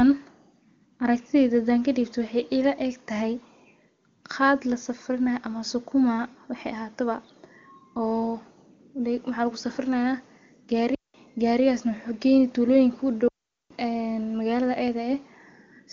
aragtidhyda hadan kadibto waxee ila egtahay qad lasafrinayo ama sukuma waxee ahatawa oo maxa lagu safeinaya gari maxi kenaya magalada